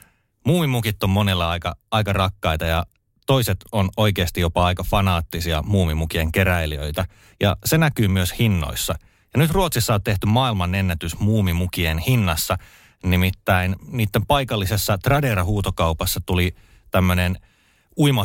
muumimukit on monella aika, aika rakkaita ja toiset on oikeasti jopa aika fanaattisia muumimukien keräilijöitä. Ja se näkyy myös hinnoissa. Ja nyt Ruotsissa on tehty maailman ennätys muumimukien hinnassa. Nimittäin niiden paikallisessa Tradera-huutokaupassa tuli tämmöinen – Uimahyppy